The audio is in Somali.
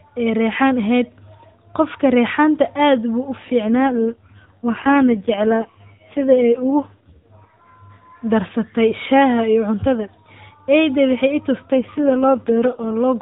ee reexan eheed. Qofka reexanta aad ugu ficnaa waxana jeclaa sidii ay ugadarsate shaah iyo cuntadha. Ayeeyday waxay i tuuste sidhi loo beero iyo